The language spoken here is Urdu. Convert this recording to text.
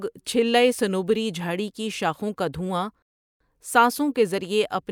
چِھلیِٰ صنوبری جھاڑی کی شاخوں کا دھواں سانسوں کے ذریعے اپنے